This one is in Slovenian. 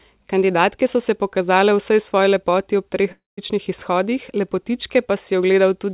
Kandidatke so se pokazale v vsej svoji lepoti ob treh različnih izhodih, lepotičke pa si je ogledal